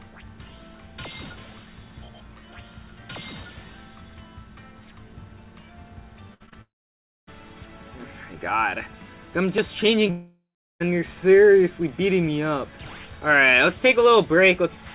God. I'm just changing then you're seriously beating me up. Alright, let's take a little break. Let's